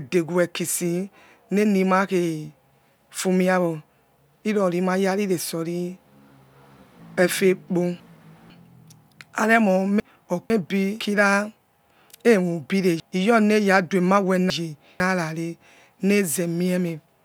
magedewe kisi nenima khefumiawo irorimayari resori efekpo aremo maybe okira emobireye iyoneraduemawena ra re nezemienare